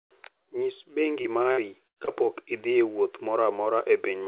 Nyis bengi mari kapok idhi e wuoth moro amora e piny